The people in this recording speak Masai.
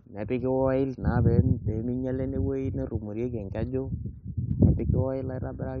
nepiki waell naa peeminyala inewei netumoreki enkeju nepiki wiell aitobiraki